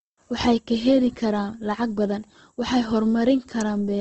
Waxay heli karaan lacag badan waxayna horumarin karaan